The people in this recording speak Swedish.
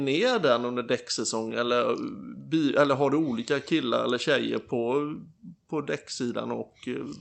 ner den under däcksäsong eller, eh, eller har du olika killar eller tjejer på, på däcksidan och